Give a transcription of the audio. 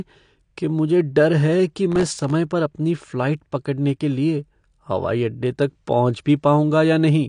कि मुझे डर है कि मैं समय पर अपनी फ़्लाइट पकड़ने के लिए हवाई अड्डे तक पहुँच भी पाऊँगा या नहीं।